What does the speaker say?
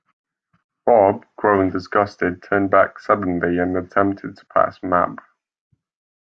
Bob, growing disgusted, turned back suddenly and attempted to pass Mab.